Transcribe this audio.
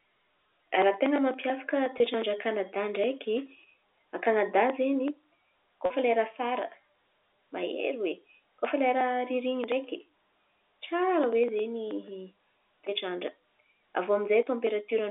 Raha ten̈a mampiavaka toetrandra a Kanadà ndreky, a Kanadà zen̈y koa fa lera asara, mahery oe. Koa fa lera ririn̈iny ndreky, tsara oe zen̈y toetrandra. Aviô aminjay tamperatirandrô